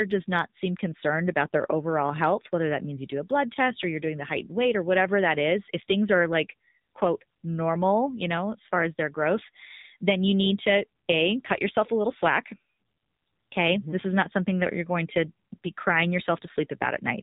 does not seem concerned about their overall health, whether that means you do a blood test or you're doing the height and weight or whatever that is, if things are like, quote, normal, you know, as far as their growth, then you need to A, cut yourself a little slack. Okay. Mm-hmm. This is not something that you're going to be crying yourself to sleep about at night.